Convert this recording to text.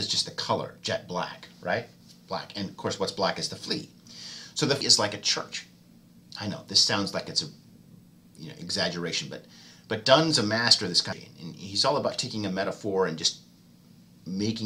is just the color jet black right? Black. And of course, what's black is the flea. So the is like a church. I know this sounds like it's a you know, exaggeration, but but Donne's a master of this kind poetry, and he's all about taking a metaphor and just making